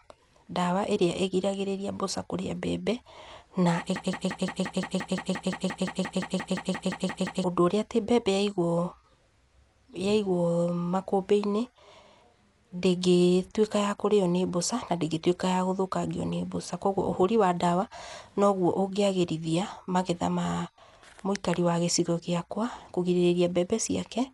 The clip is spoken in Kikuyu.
ndawa arĩa ĩgiragĩrĩria mbũca kũrĩa mbembe, na ũndũ ũrĩa atĩ mbembe yaigwo yaigwo makũmbĩ-inĩ ndĩngĩtuĩka ya kũrĩyo nĩ mbũca, na ndĩngĩtuĩka ya gũthũkangio nĩ mbũca, koguo, ũhũri wa ndawa noguo ũngĩagĩrithia magetha ma mũikari wa gĩcigo gĩakwa, kũgirĩrĩria mbembe ciake